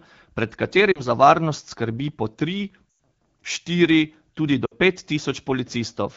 pred katerim za varnost skrbi po tri, štiri, tudi do pet tisoč policistov.